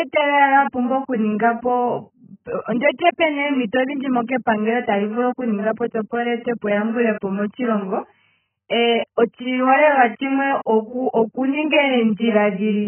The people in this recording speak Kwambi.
wete lela lya pumbwa okuningapo, ondi wete pena eempito odhindji moka epangelo tali vulu oku ningapo tsha opo leetepo eyambulepo motshilongo, ee, otshi holelwa tshimwe, okuninga eendjila dhili,